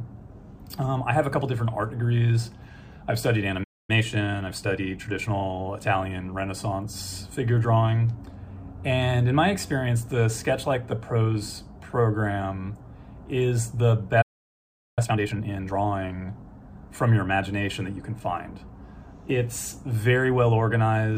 Um, I have a couple different art degrees. I've studied animation, I've studied traditional Italian Renaissance figure drawing, and in my experience, the Sketch Like the Pros program is the best foundation in drawing from your imagination that you can find. It's very well organized,